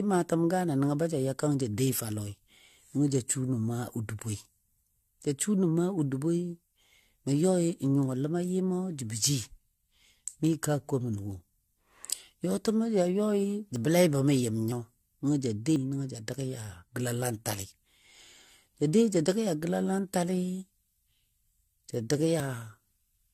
maatəm gaano nəngɔ ba ja ya kang ja dai fou a lɔi nəngɔ ja su nən mə a odubɔi. Ja su nən mə a odubɔi mə yoi n nyuwa ləma yɨmo jəbɔ ji mi kaa komən wo. Yɔtəmo ja yɔi bəlaibɔ mə yɨm nyo nəngɔ ja dai nəngɔ ja dagɨ a gəlalantali. Ja dai ja dagɨ a gəlalantali, ja dəgɨ a